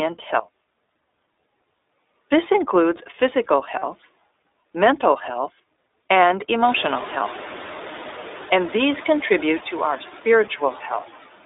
health. This includes physical health, mental health, and emotional health and these contribute to our spiritual health